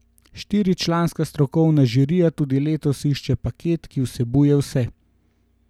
Štiričlanska strokovna žirija tudi letos išče paket, ki vsebuje vse.